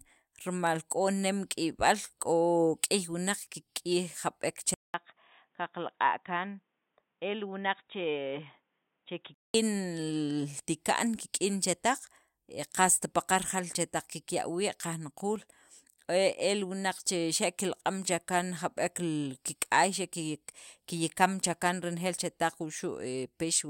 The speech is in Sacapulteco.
rimal k'o nem k'iyb'al, k'o k'ey wunaq kikk'iyij jab'ek chetaq, qaqla'qa' kaan, e li wunaq che che kik'in li tika'n kik'in li chetaq, qast paqal rajaal li chetaq kikya' wii', qajnaquul, e li wunaq che xa' kilak'am cha kaan jab'ek li kik'ay, kiya kiyakam cha kaan renejeel li chetaq, wuxu' pex,